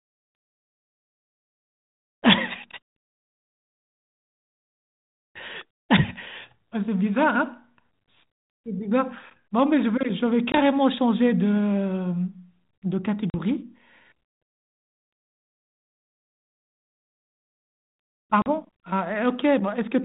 Ah, C'est bizarre, hein? C'est bizarre. Bon, mais je vais, je vais carrément changer de, de catégorie. Ah bon? Ah, eh, ok, bon, est-ce que tu